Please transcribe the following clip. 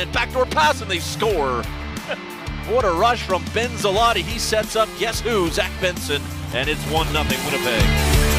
Backdoor pass and they score. what a rush from Ben Zloty. He sets up guess who? Zach Benson. And it's 1 0 Winnipeg.